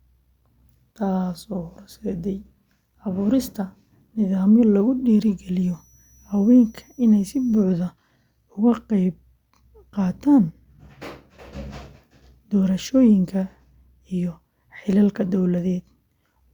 taasoo horseeday abuurista nidaamyo lagu dhiirrigeliyo haweenka inay si buuxda uga qaybqaataan doorashooyinka iyo xilalka dawladeed.